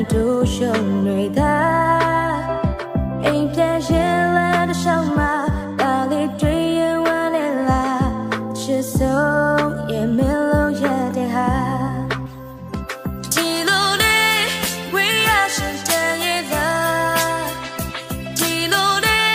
်တို့ရှုံးနေတာ so